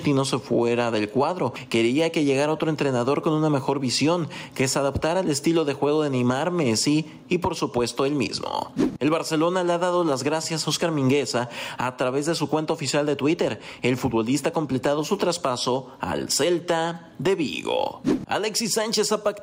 Pochettino se fuera del cuadro. Quería que llegara otro entrenador con una mejor visión, que se adaptara al estilo de juego de Neymar, Messi y por supuesto el mismo. El Barcelona le ha dado las gracias a Oscar Mingueza a través de su cuenta oficial de Twitter. El futbolista ha completado su traspaso al Celta de Vigo. Alexis Sánchez ha